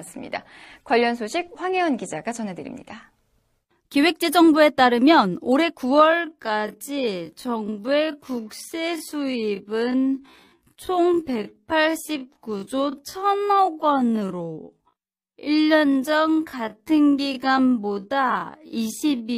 나타났습니다. 관련 소식 황혜원 기자가 전해드립니다. 기획재정부에 따르면 올해 9월까지 정부의 국세 수입은 총 189조 1천억 원으로 1년 전 같은 기간보다 22조